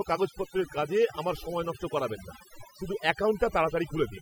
কাগজপত্রের কাজে আমার সময় নষ্ট করাবেন না। শুধু অ্যাকাউন্টটা তাড়াতাড়ি খুলে দিন!